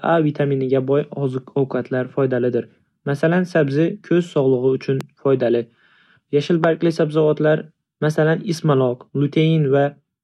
A vitaminiga boy oziq-ovqatlar foydalidir. Masalan, sabzi ko'z sog'lig'i uchun foydali. Yashil bargli sabzavotlar, masalan, ismaloq, lutein va